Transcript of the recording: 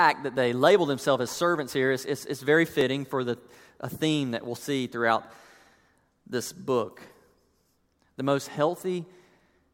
that they label themselves as servants here is, is, is very fitting for the, a theme that we'll see throughout this book. The most healthy